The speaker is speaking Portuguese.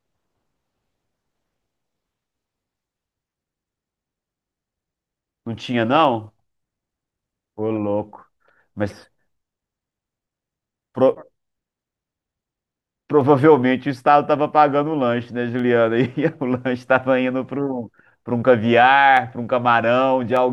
Não tinha, não? Ô, louco. Mas pro- provavelmente o Estado estava pagando o lanche, né, Juliana? E o lanche estava indo para um, para um caviar, para um camarão de